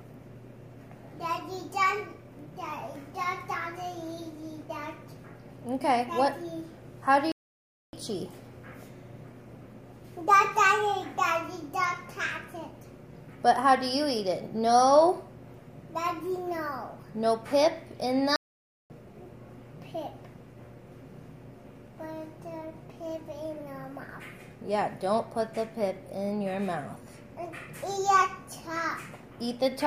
Daddy, daddy, daddy, daddy eating. Daddy. Okay. Daddy. What? How do you lychee? Not daddy, daddy, not daddy. But how do you eat it? No. Daddy, no. No pip in the. Pip. Yeah, don't put the pip in your mouth. Eat the top. Eat the